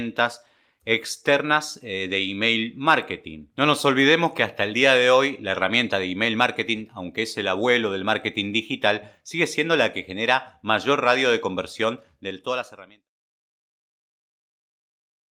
herramientas externas eh, de email marketing. No nos olvidemos que hasta el día de hoy la herramienta de email marketing, aunque es el abuelo del marketing digital, sigue siendo la que genera mayor radio de conversión de todas las herramientas que existen. O sea, eh, las